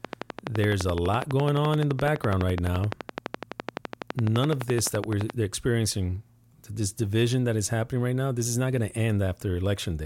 there's a lot going on in the background right now. None of this that we're experiencing, this division that is happening right now, this is not going to end after election